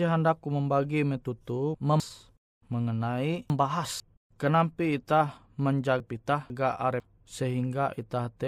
jahandaku membagi metutu membahas mengenai Kenampi ita menjaga arepita sehingga ita